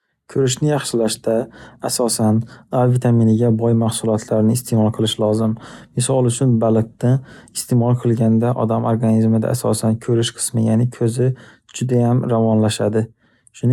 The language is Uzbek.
Koʻrishni yaxshilashda, asosan a vitaminiga boy mahsulotlarni isteʼmol qilish lozim. Misol uchun baliqni isteʼmol qilganda odam organizmida asosan koʻrish qismi, yaʼni koʻzi judayam ravonlashadi.